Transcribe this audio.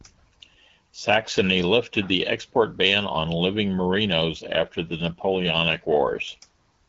Saxony lifted the export ban on living Merinos after the Napoleonic wars.